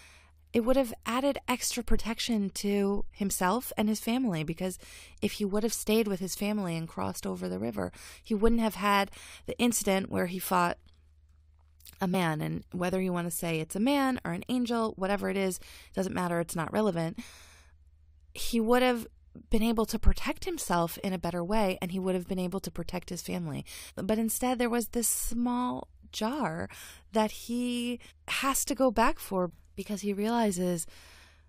It would have added extra protection to himself and his family because if he would have stayed with his family and crossed over the river, he wouldn't have had the incident where he fought a man. And whether you want to say it's a man or an angel, whatever it is, doesn't matter, it's not relevant. He would have been able to protect himself in a better way and he would have been able to protect his family. But instead, there was this small jar that he has to go back for because he realizes